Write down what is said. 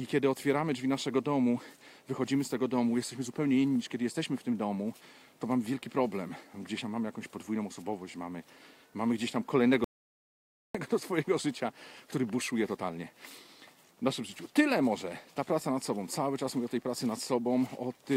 i kiedy otwieramy drzwi naszego domu, wychodzimy z tego domu, jesteśmy zupełnie inni niż kiedy jesteśmy w tym domu, to mam wielki problem. Gdzieś tam mamy jakąś podwójną osobowość, mamy, mamy gdzieś tam kolejnego do swojego życia, który buszuje totalnie w naszym życiu. Tyle może ta praca nad sobą. Cały czas mówię o tej pracy nad sobą, o